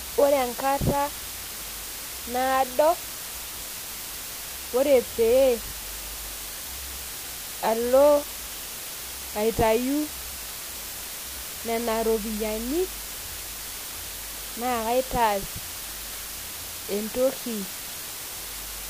ore enkata naado, ore pee alo aitayu nena ropiyaiani, na kaitaas entoki